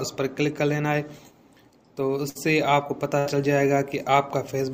उस पर क्लिक कर लेना है तो उससे आपको पता चल जाएगा कि आपका फेसबुक